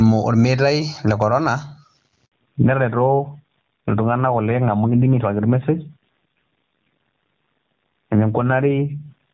eimu ormeita le Corona netareto lltung'anak amu kidimi airriwaki ormesej eninkunari